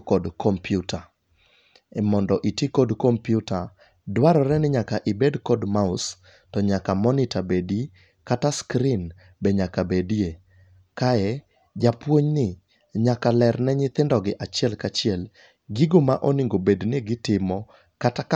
kod kompyuta, mondo iti kod kompyuta, dwarore ni nyaka ibed kod mouse to nyaka monitor bedi, kata screen be nyaka bedie, kae, japuonjni nyaka ler ne nyithindogi achiel kachiel gigo ma onego obedni gitimo, kata